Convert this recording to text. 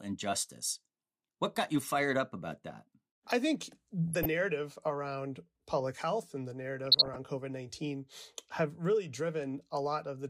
injustice. What got you fired up about that? I think the narrative around public health and the narrative around COVID 19 have really driven a lot of the